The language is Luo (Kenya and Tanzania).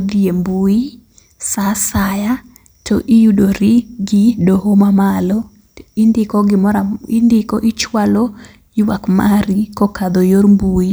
dhi e mbui sa asaya to iyudori gi doho ma malo. To indiko gimora indiko ichwalo ywak mari kokadho yor mbui.